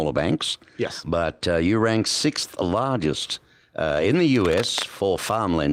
banks. Yes. But uh, you rank sixth largest uh, in the US for farm lending.